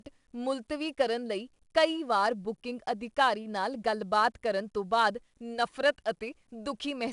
ਮੁਲਤਵੀ ਕਰਨ ਲਈ ਕਈ ਵਾਰ ਬੁਕਿੰਗ ਅਧਿਕਾਰੀ ਨਾਲ ਗੱਲਬਾਤ ਕਰਨ ਤੋਂ ਬਾਅਦ ਨਫ਼ਰਤ ਅਤੇ ਦੁੱਖੀ